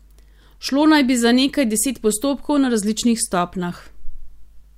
Šlo naj bi za nekaj deset postopkov na različnih stopnjah.